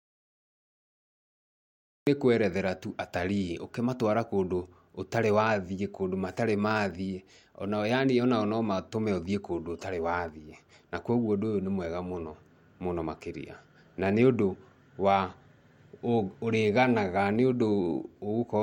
nĩ kũerethera tu atarii ũkĩmatwara kũndũ ũtarĩ wathiĩ, kũndũ matarĩ mathiĩ o na o yaani no matũme ũthiĩ kũndũ o na ũtarĩ wathiĩ kogwo ũndũ ũyũ ni mwega mũno, mũno mũno makĩria. Na nĩ undũ wa ũrĩganaga, nĩ ũndũ ũgũkorwo